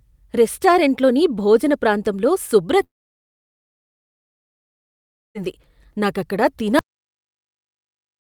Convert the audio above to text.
రెస్టారెంట్లోని భోజన ప్రాంతంలో శుభ్రతను వేసింది, నాకక్కడ